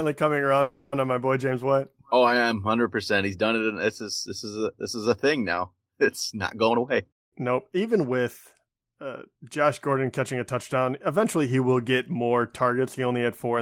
coming around on my boy James White? Oh, I am 100%. He's done it. This is this is a, this is a thing now. It's not going away. Nope. Even with uh, Josh Gordon catching a touchdown, eventually he will get more targets. He only had four in